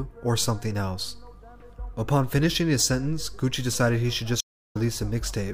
or something else. Upon finishing his sentence, Gucci decided he should just release a mixtape